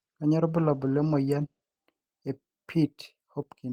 kanyio irbulabul le na moyian ee pitt hopkin